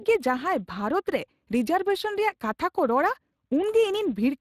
ᱜᱮ ᱡᱟᱦᱟᱭ ᱵᱷᱟᱨᱚᱛ ᱨᱮ ᱨᱤᱡᱟᱨᱵᱷᱮᱥᱚᱱ ᱨᱮᱭᱟᱜ ᱠᱟᱛᱷᱟ ᱠᱚ ᱨᱚᱲᱟ ᱩᱱᱜᱮ ᱤᱧᱤᱧ ᱵᱷᱤᱲᱠᱟᱹᱣ